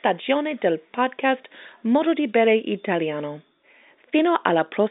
stagione del podcast Modo di bere italiano. Fino alla prossima